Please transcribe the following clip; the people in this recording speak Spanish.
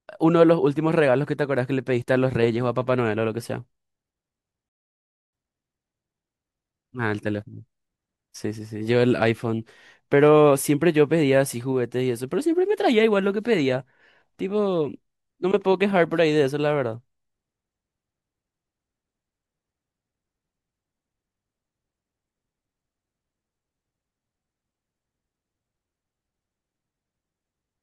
uno de los últimos regalos que te acuerdas que le pediste a los Reyes o a Papá Noel o lo que sea? Ah, el teléfono. Sí, sí, sí, yo el iPhone. Pero siempre yo pedía así juguetes y eso, pero siempre me traía igual lo que pedía. Tipo, no me puedo quejar por ahí de eso, la verdad.